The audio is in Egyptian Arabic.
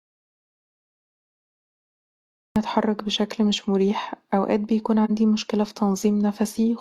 أتحرك بشكل غير مريح، أوقات بيكون عندي مشكلة في تنظيم نفسي،